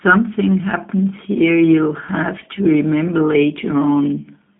Something happens here you'll have to remember later on.